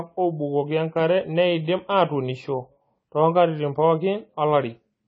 obukoki enkare neidim atunishoto too nkatitin pooki olari.